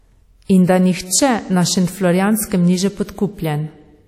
In da nihče na Šentflorjanskem ni že podkupljen.